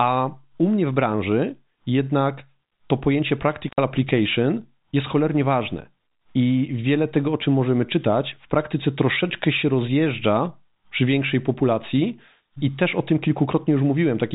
a u mnie w branży jednak to pojęcie practical application jest cholernie ważne. I wiele tego, o czym możemy czytać, w praktyce troszeczkę się rozjeżdża przy większej populacji. I też o tym kilkukrotnie już mówiłem. Taki